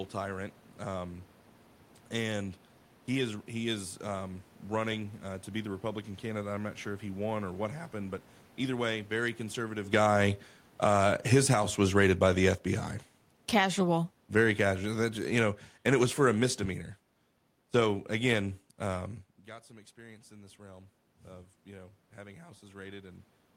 tyrant. Um, and he is he is um, running uh, to be the Republican candidate. I'm not sure if he won or what happened, but either way, very conservative guy. Uh, his house was raided by the FBI. Casual. Very casual. That, you know, and it was for a misdemeanor. So again, um, got some experience in this realm of you know having houses raided and getting